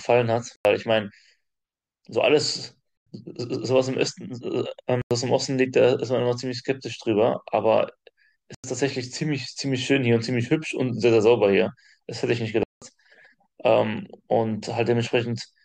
gefallen hat, weil ich meine, So alles, sowas im Osten, ähm, das im Osten liegt, da ist man immer ziemlich skeptisch drüber. Aber es ist tatsächlich ziemlich, ziemlich schön hier und ziemlich hübsch und sehr, sehr sauber hier. Das hätte ich nicht gedacht. Ähm, und halt dementsprechend